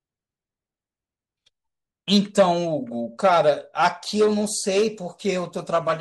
Então, Hugo, cara, aqui eu não sei porque eu tô trabalhando